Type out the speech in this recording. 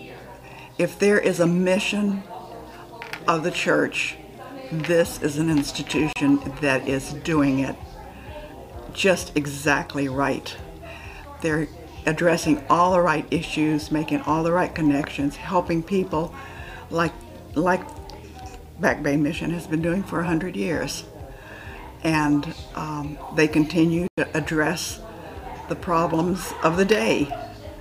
if there is a mission of the church, this is an institution that is doing it just exactly right. They're addressing all the right issues, making all the right connections, helping people like like Back Bay Mission has been doing for 100 years. And um, they continue to address the problems of the day,